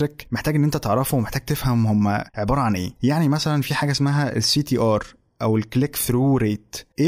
محتاج ان انت تعرفه ومحتاج تفهم هم عباره عن ايه يعني مثلا في حاجه اسمها السي تي ار او الكليك ثرو ريت ايه